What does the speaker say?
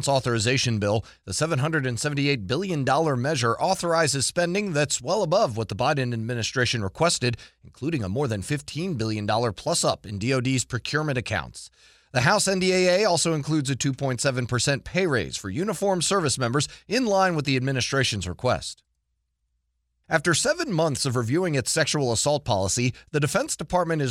authorization bill. The $778 billion measure authorizes spending that's well above what the Biden administration requested, including a more than $15 billion plus up in DoD's procurement accounts. The House NDAA also includes a 2.7% pay raise for uniformed service members in line with the administration's request. After seven months of reviewing its sexual assault policy, the Defense Department is